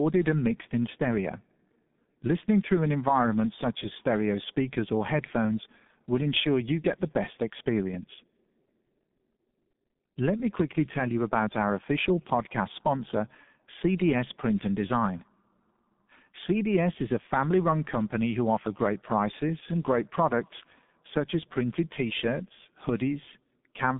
and mixed in stereo. Listening through an environment such as stereo speakers or headphones will ensure you get the best experience. Let me quickly tell you about our official podcast sponsor, CDS Print and Design. CDS is a family run company who offer great prices and great products such as printed t shirts, hoodies,